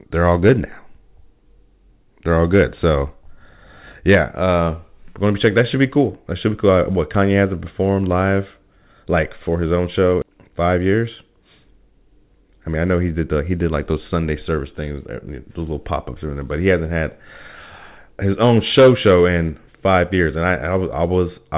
They're all good now. They're all good. So, yeah, uh, we're gonna be check. That should be cool. That should be cool. Uh, what Kanye hasn't performed live, like for his own show five years. I mean, I know he did the he did like those Sunday service things, uh, those little pop ups or there, but he hasn't had his own show show in five years. And I, I was I was I